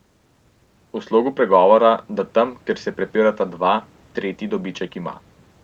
V slogu pregovora, da tam, kjer se prepirata dva, tretji dobiček ima.